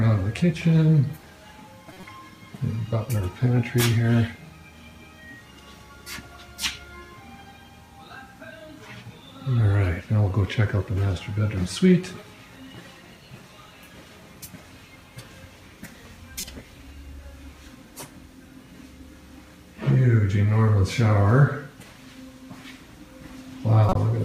around the kitchen. Got Butler pantry here. check out the master bedroom suite. Huge, enormous shower. Wow, look at